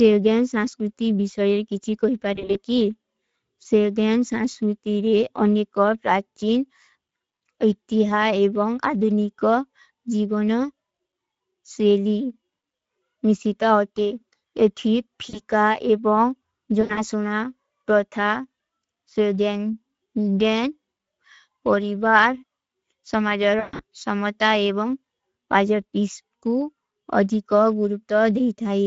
ସେଲ୍ଗ୍ଯାନ ସାଂସ୍କୁର୍ତି ଵିଶଯେର କିଚୀ କୋ ହିପାର ରେକୀ। ସେଲ୍ଗ୍ଯାନ ସାଂସ୍କୁର୍ତି ରେ ଅନିକା ପ୍ରାଚିନ ଅଈତିହା ଏବଂଗ ଅଧୁନୀ କା ଜୀଗଣ ସେଲୀ ମିଶୀତା ହୋତେ। ଏଥୀ ଫୀକା ଏବଂଗ ଜୋନା ସୁନା ପ୍ରତ୍ଥା ସେଲ୍ଗ୍ଯାନ ଦେନ ପରିଵାର ସମାଜର ସମତା ଏବଂଗ ପାଜର ପୀଶ କୁ ଅଧିକା ଗୁରୁପତ ଦେହିତା ହୈ।